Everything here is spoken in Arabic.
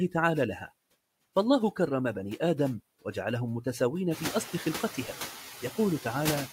تعالى لها فالله كرم بني آدم وجعلهم متساوين في أصل خلقتهم يقول تعالى